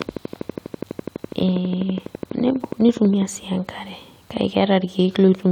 ee nitumia sii enkare, kake keeti irkiek loitumia